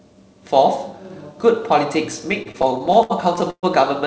fourth good politics makes for more accountable government